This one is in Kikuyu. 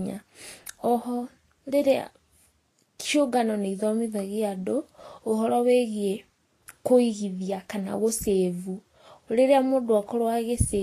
Oho rĩrĩa ciũngano nĩ ithomithagia andũ, ũhoro wĩgiĩ kũigithia kana gũcĩbu. Rĩrĩa mũndũ akorwo agĩcĩbu,